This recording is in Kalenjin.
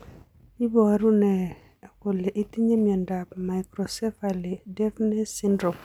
Iporu ne kole itinye miondap Microcephaly deafness syndrome?